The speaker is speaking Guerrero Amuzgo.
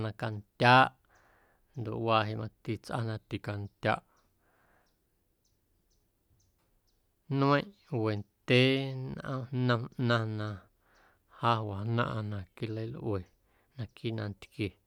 na candyaꞌ ndoꞌ waa jeꞌ mati tsꞌa na ticandyaꞌ nmeiⁿꞌ wendyee nnom nnom ꞌnaⁿ na a wajnaⁿꞌa na quilalꞌue naquiiꞌ nantquie.